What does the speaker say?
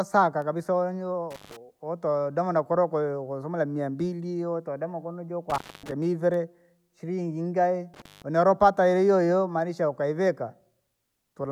wosaka kabisa wenyio wotodoma na kula kuyo kusumula miambili yotodoma kuno jo niiviri, silingi ngae, uneolopata ili iyoiyo maanisha ukaivika,